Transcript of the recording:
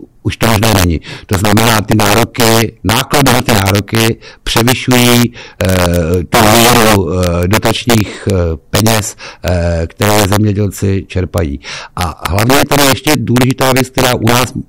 už to možné není. To znamená, ty nároky, náklady na ty nároky převyšují tu míru dotačních peněz, které zemědělci čerpají. A hlavně je tady ještě důležitá věc, která u nás